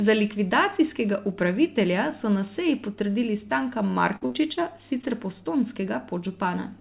Za likvidacijskega upravitelja so na seji potrdili Stanka Markovčiča, sicer postojnskega podžupana.